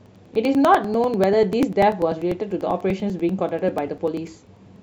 it is not known whether this death was related to the operations being conducted by the police